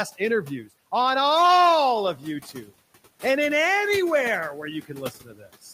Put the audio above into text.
interviews on all of YouTube and in anywhere where you can listen to this,